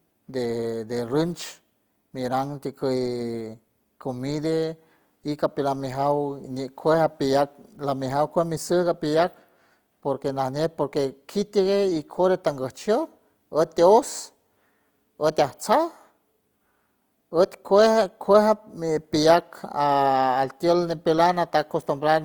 De de rinch miran a ti cuy comide ika piran mi jaw ñi cuej apiyak lami jauco amisuga apiyak porque najñe porque kit tiaguey ikora tango chiold o tioous otio atsa ot cuej cuejan mi piyak al altiel nipeland natan costumbrad